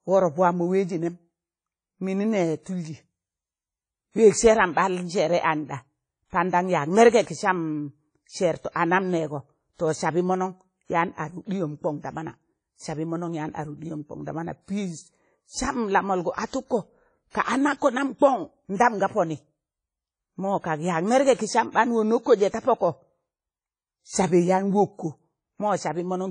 Wọrọp, wam mọ wẹẹzị nẹm mịnị nẹẹ tụlzị wẹẹz sẹẹram ɓaan sẹẹrẹị an ɗa, pandan yag mẹrgẹ kị sam sẹrto anam nẹẹgọ to sabị mọnọn yaan adụk ɗịyọm kọng da mana, sabị mọnọn yaan adụk ɗịyọm kọng da mana, pịij sam lọmọlgọ atuko ka ọnakọ nam kong ndam ka pọnị, mọ kak ya mẹrgẹ kị sam ɓaan kọngụm ọnọkkọzẹ da pọkọ sabị yaan wọkkọ, mọ sabị mọnọn